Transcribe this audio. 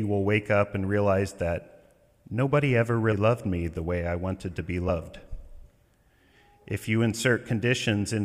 will wake up and realize that nobody ever really loved me the way I wanted to be loved. If you insert conditions into